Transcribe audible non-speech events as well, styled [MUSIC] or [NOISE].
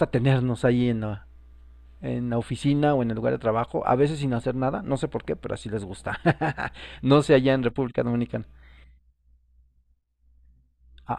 tenernos ahí en la, en la oficina o en el lugar de trabajo, a veces sin hacer nada, no sé por qué, pero así les gusta. [LAUGHS] no sé allá en República Dominicana. Ah,